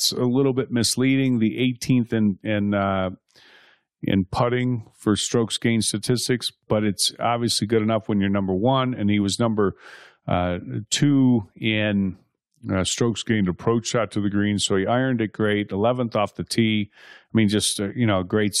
a little bit misleading. The 18th in in uh, in putting for strokes gained statistics, but it's obviously good enough when you're number one, and he was number uh, two in uh, strokes gained approach shot to the green, so he ironed it great. Eleventh off the tee. I mean, just uh, you know, a great